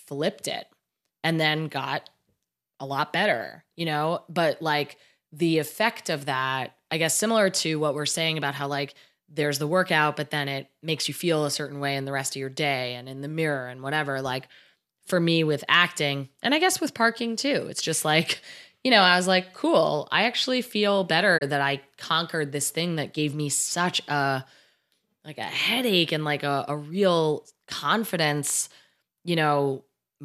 flipped it and then got a lot better, you know? But like the effect of that, I guess, similar to what we're saying about how like there's the workout, but then it makes you feel a certain way in the rest of your day and in the mirror and whatever. Like for me with acting, and I guess with parking too, it's just like, you know, I was like, cool, I actually feel better that I conquered this thing that gave me such a like a headache and like a, a real confidence, you know,